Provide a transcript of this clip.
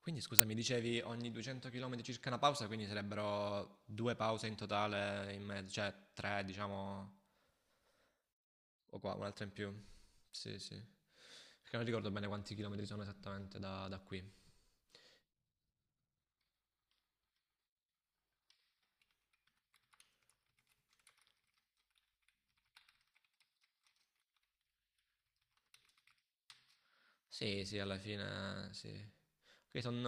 Quindi scusa, mi dicevi ogni 200 km circa una pausa, quindi sarebbero due pause in totale in mezzo, cioè tre, diciamo, o qua, un'altra in più. Sì, sì. Perché non ricordo bene quanti chilometri sono esattamente da, da qui. Sì, sì, alla fine sì. Ok,